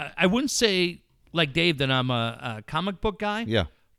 I, wouldn't say like Dave that I'm a, a, comic book guy. Yeah.